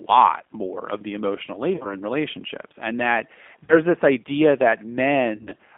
lot more of the emotional labor in relationships and that there's this idea that men